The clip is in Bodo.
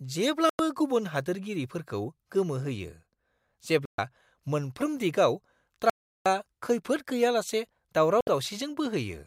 जेब्लाबो गुबुन हादोरारिफोरखौ गोमोहोयो, जेब्ला मोनफ्रोम दिगाव खैफोद गैयालासे दावराव-दावसिजों बोहैयो।